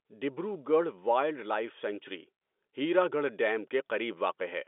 Debris گڑھ wildlife sanctuary Hirakud dam کے قریب واقع ہے۔